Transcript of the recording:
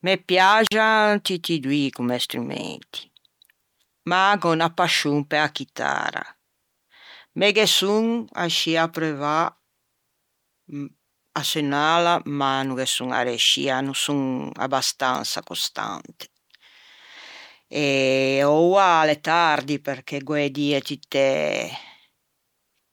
Me piaxan tutti doî comme strumenti ma gh'ò unna pascion pe-a chitara. Me ghe son ascì appreuvâ à seunnâla ma no ghe son arreiscia, no son abastansa costante e oua l'é tardi perché gh'ò e die tutte